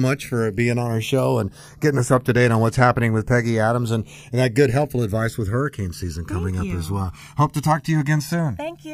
much for being on our show and getting us up to date on what's happening with Peggy Adams and, and that good, helpful advice with hurricane season coming up as well. Hope to talk to you again soon. Thank